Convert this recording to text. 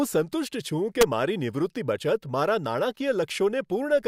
સંતુષ્ટ છું કે મારી નિવૃત્તિ બચત મારા નાણાકીય લક્ષ્યોને પૂર્ણ